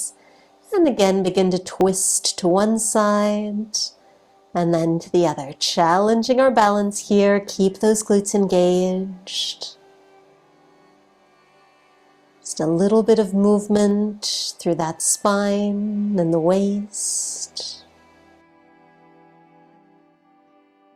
and again, begin to twist to one side and then to the other. Challenging our balance here. Keep those glutes engaged. Just a little bit of movement through that spine and the waist.